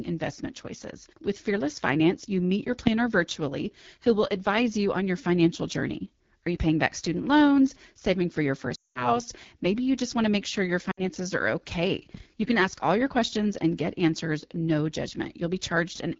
investment choices. With Fearless Finance, you meet your planner virtually who will advise you on your financial journey. Are you paying back student loans, saving for your first Maybe you just want to make sure your finances are okay. You can ask all your questions and get answers, no judgment. You'll be charged an